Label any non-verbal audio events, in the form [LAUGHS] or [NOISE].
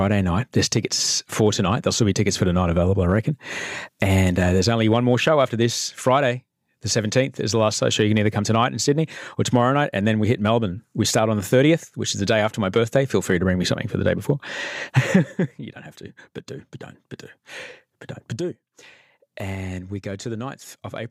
Friday night. There's tickets for tonight. There'll still be tickets for tonight available, I reckon. And uh, there's only one more show after this Friday. The 17th is the last show. You can either come tonight in Sydney or tomorrow night, and then we hit Melbourne. We start on the 30th, which is the day after my birthday. Feel free to bring me something for the day before. [LAUGHS] you don't have to, but do, but don't, but do, but don't, but do. And we go to the 9th of April.